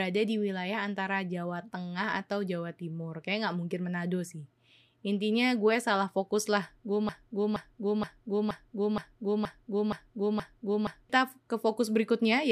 berada di wilayah antara Jawa Tengah atau Jawa Timur. Kayak nggak mungkin Manado sih. Intinya gue salah fokus lah, gue kita ke fokus berikutnya